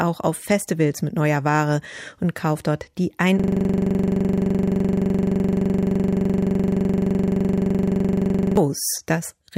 auch auf Festivals mit neuer Ware und kauft dort die ein Rose, das